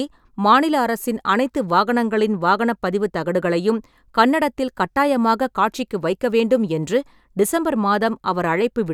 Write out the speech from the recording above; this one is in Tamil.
மாநில அரசின் அனைத்து வாகனங்களின் வாகனப் பதிவுத் தகடுகளையும் கன்னடத்தில் கட்டாயமாக காட்சிக்கு வைக்க வேண்டும் என்று டிசம்பர் மாதம் அவர் அழைப்பு